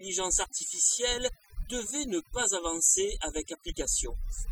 intelligences artificielles devaient ne pas avancer avec application.